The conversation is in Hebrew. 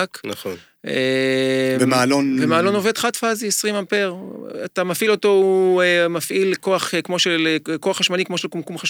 נכון. אה, ומעלון... ומעלון עובד חד-פאזי, 20 אמפר. אתה מפעיל אותו, הוא אה, מפעיל כוח, אה, כמו של, כוח חשמלי כמו של קומקום